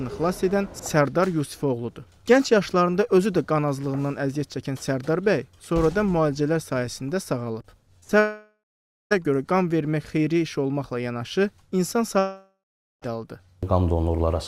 xilas edən Sərdar Yusifoğludur. Gənc yaşlarında özü də qan azlığından əziyyət çəkən Sərdar bəy sonradan müalicələr sayəsində sağalıb. Sərdar görə qan vermək xeyri iş olmaqla yanaşı, insan faydalıdır. Qan donorlar